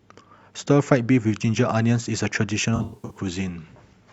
Stir Fry beef with ginger onions is a traditional local cuisine